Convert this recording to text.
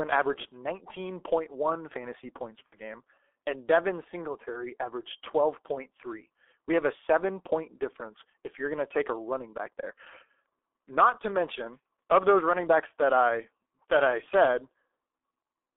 averaged 19.1 fantasy points per game, and Devin Singletary averaged 12.3. We have a seven point difference if you're going to take a running back there. Not to mention, of those running backs that I that I said,